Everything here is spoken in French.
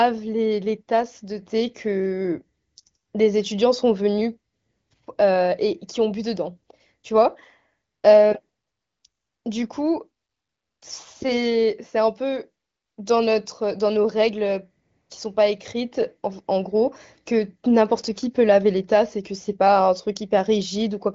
les, les tasses de thé que des étudiants sont venus euh, et qui ont bu dedans. Tu vois? Euh, du coup, c'est c'est un peu dans notre dans nos règles qui sont pas écrites en, en gros que n'importe qui peut laver les tasses et que c'est pas un truc hyper rigide ou quoi que